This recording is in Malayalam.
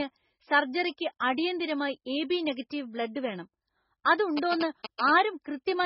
സര്‍ജറിക്ക് അടിയന്തിരമായി എ.ബി. നെഗറ്റിവ് ബ്ലഡ്‌ വേണം, അത് ഉണ്ടോന്നു ആരും കൃത്യമായി